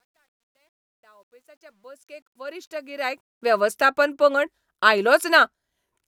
आशिल्ले डावपेंचाचे बसकेक वरिश्ठ गिरायक वेवस्थापन पंगड आयलोच ना